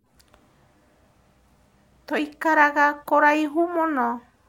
Tũikaraga kũraihu mũno.